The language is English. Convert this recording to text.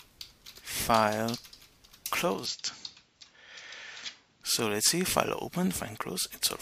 file closed so let's see file open file close it's all